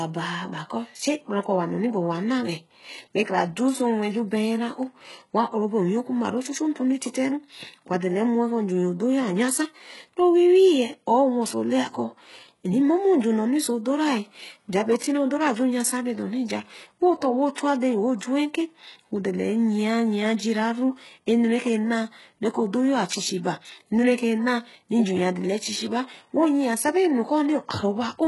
rin momo njun noni so odoraye ja bae odora ju yansan bidoni. o chuwa adenyo juen eken wo dole yan yan jira ru. anu raka na odoyo a chi chi ba.